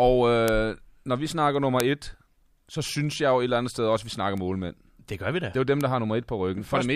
Og øh, når vi snakker nummer et, så synes jeg jo et eller andet sted også, at vi snakker målmænd. Det gør vi da. Det er jo dem, der har nummer et på ryggen. For Først det